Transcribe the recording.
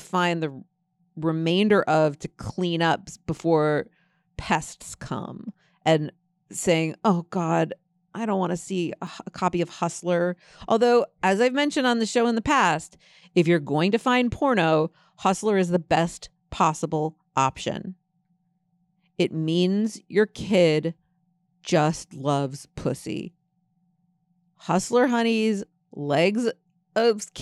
find the remainder of to clean up before pests come and saying, oh God, I don't want to see a, a, copy of Hustler. Although, as I've mentioned on the show in the past, if you're going to find porno, Hustler is the best possible option. It means your kid just loves pussy. Hustler Honey's legs of